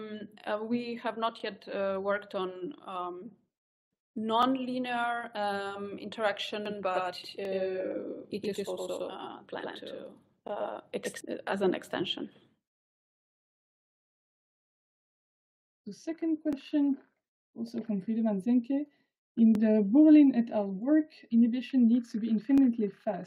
uh, we have not yet uh, worked on um, non-linear um, interaction, but uh, it is also uh, planned to uh, as an extension. The second question, also from Friedemann Zenke. In the Boerlin et al. work, inhibition needs to be infinitely fast.